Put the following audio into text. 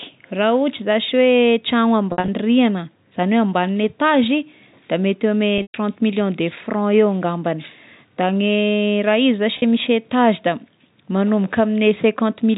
raha ohatry zashy hoe tragno ambagny rihagna izany hoe amban'ny etazy da mety eo ame trente millions de franc eo ngambany, da ny raha izy zashy misy etazy da manomboka amin'gny cinquante million